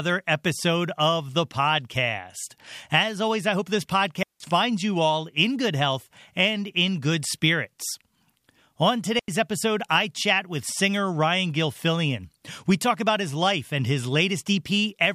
episode of the podcast. As always, I hope this podcast finds you all in good health and in good spirits. On today's episode, I chat with singer Ryan Gilfillian. We talk about his life and his latest EP,